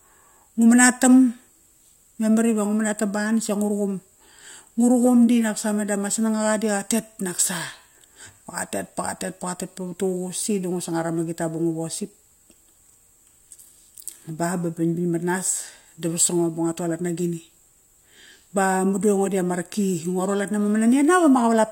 ngu manatam. Memar iva ngu, ngu manatam ba natk sa nguruqum. Nguruqum di naska me dama sanang aqa di qatet naksa, ba qatet, ba qatet, ba qatet, ba vatuququs. Si di ngu, ngu sangar ama guitar ba ngu worship. Ba, ba bangbing matnas da vasango ba ngua tualat nagini. Ba madu i ngo diama raki, ngua rualat nama manania nap ama qavalap